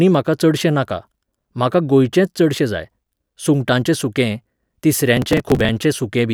म्हाका चडशें नाका. म्हाका गोंयचेंच चडशें जाय. सुंगटांचें सुकें, तिसऱ्यांचें खुब्यांचें सुकेंबी.